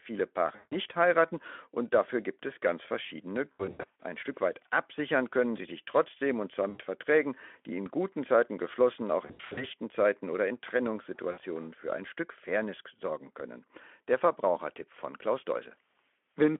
viele Paare nicht heiraten und dafür gibt es ganz verschiedene Gründe. Ein Stück weit absichern können sie sich trotzdem und zwar Verträgen, die in guten Zeiten geschlossen, auch in schlechten Zeiten oder in Trennungssituationen für ein Stück Fairness sorgen können. Der Verbrauchertipp von Klaus Deuse. Wenn